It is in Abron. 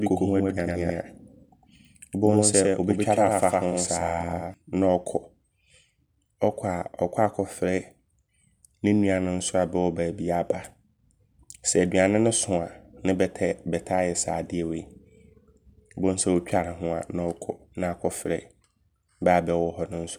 bi kohu aduane a, wobohu sɛ obetware aafa ho saa na ɔkɔ. Ɔkɔ a ɔɔkɔ akɔfrɛ ne nuanom so a bɛwɔ beebi aba. Sɛ aduane no so a ne bɛtaa yɛ saa adeɛ wei. Bohu sɛ otware ho a na ɔkɔ na akɔfrɛ bɛɛ a bɛwɔ hɔ no so